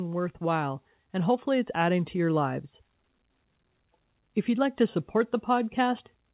worthwhile, and hopefully it's adding to your lives. If you'd like to support the podcast,